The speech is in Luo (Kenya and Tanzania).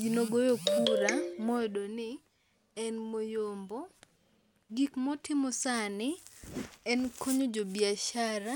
ji ne ogoyo kura ma oyudo ni, en ema oyombo. Gik ma otimo sani , en konyo jo biashara